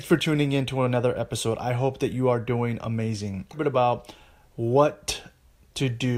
for tuning in to another episode. I hope that you are doing amazing. bit about what to do